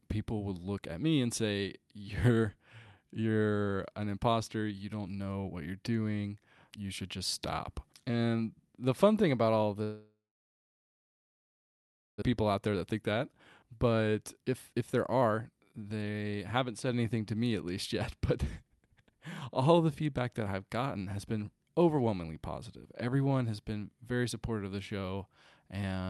people would look at me and say, "You're you're an imposter. You don't know what you're doing. You should just stop." And the fun thing about all of this people out there that think that, but if if there are, they haven't said anything to me at least yet, but all the feedback that I've gotten has been overwhelmingly positive. Everyone has been very supportive of the show and